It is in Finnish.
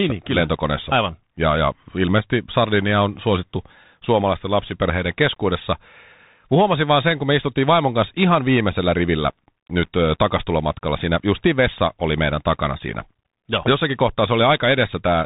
tässä niin, niin, lentokoneessa. Aivan. Ja, ja ilmeisesti Sardinia on suosittu suomalaisten lapsiperheiden keskuudessa. Mä huomasin vaan sen, kun me istuttiin vaimon kanssa ihan viimeisellä rivillä nyt ö, takastulomatkalla. Siinä justiin vessa oli meidän takana siinä. Joo. Jossakin kohtaa se oli aika edessä tämä